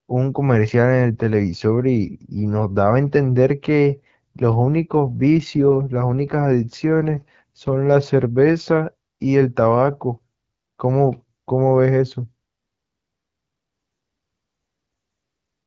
un comercial en el televisor y, y nos daba a entender que los únicos vicios, las únicas adicciones son la cerveza y el tabaco. ¿Cómo, cómo ves eso?